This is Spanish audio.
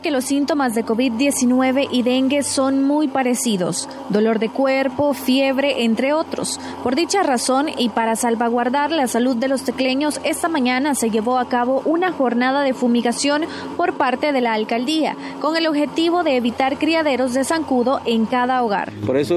que los síntomas de COVID-19 y dengue son muy parecidos, dolor de cuerpo, fiebre, entre otros. Por dicha razón y para salvaguardar la salud de los tecleños, esta mañana se llevó a cabo una jornada de fumigación por parte de la alcaldía, con el objetivo de evitar criaderos de zancudo en cada hogar. Por eso